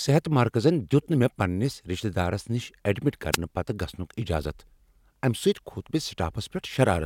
صحت مرکزن دیت نہٕ مےٚ پنٛنس رشتہ دارس نش ایڈمٹ کرنہٕ پتہٕ گژھنک اجازت۔ امہ سۭتۍ کھوٚت مےٚ سٹافس پیٹھ شرارت۔